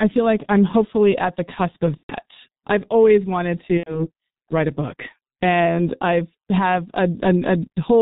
I feel like I'm hopefully at the cusp of that. I've always wanted to write a book and I've have a, a, a,